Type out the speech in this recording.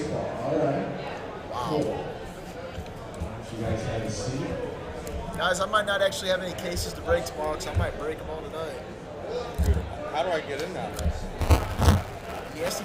all right. Wow. Guys, I might not actually have any cases to break tomorrow because I might break them all tonight. how do I get in now?